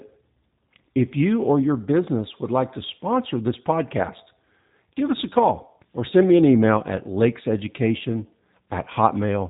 if you or your business would like to sponsor this podcast, give us a call or send me an email at lakeseducation at hotmail.com